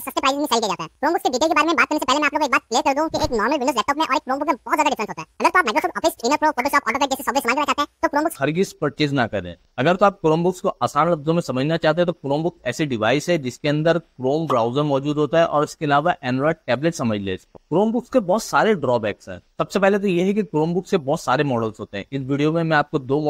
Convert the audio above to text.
सस्ते प्राइस में सेल किया जाता है क्रोम बुक्स के डिटेल के बारे में बात करने से पहले मैं आप लोगों को एक बात क्लियर कर दूँ कि एक नॉर्मल विंडोज लैपटॉप में और एक क्रोम बुक में बहुत ज़्यादा डिफरेंस होता है अगर तो आप माइक्रोसॉफ्ट ऑफिस ट्रीमर प्रो फोटोशॉप ऑटोकैट जैसे सॉफ्टवेयर इस्तेमाल करना चाहते हैं तो क्रोम बुक्स हर हरगिज परचेज ना करें अगर तो आप क्रोम बुक्स को आसान लफ्जों में समझना चाहते हैं तो क्रोम बुक ऐसी डिवाइस है जिसके अंदर क्रोम ब्राउजर मौजूद होता है और इसके अलावा एंड्रॉयड टैबलेट समझ ले क्रोम बुक्स के बहुत सारे ड्रॉबैक्स हैं सबसे पहले तो ये है कि क्रोम बुक से बहुत सारे मॉडल्स होते हैं इस वीडियो में मैं आपको दो